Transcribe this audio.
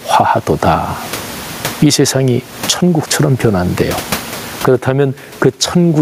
화하도다. 이 세상이 천국처럼 변한대요. 그렇다면 그 천국의